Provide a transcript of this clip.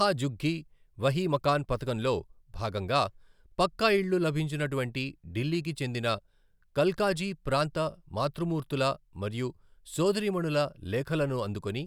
ఝుగ్గీ వహీ మకాన్ పథకం లో భాగంగా పక్కా ఇళ్లు లభించినటువంటి ఢిల్లీకి చెందిన కల్కాజీ ప్రాంత మాతృమూర్తుల మరియు సోదరీమణుల లేఖలను అందుకొని